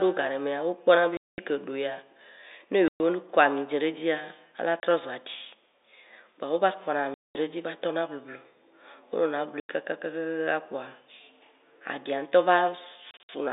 ɖo gaɖe mea, wo kpɔ na be fike eɖo ya, ne yewo kɔ amidzĩ ɖe edzia, ela trɔ zu aɖi, kpoa wo va kɔna ɖe dzi va tɔna eblublu, wo nɔna blum kakakaka kpoa, aɖia ŋtɔ va su na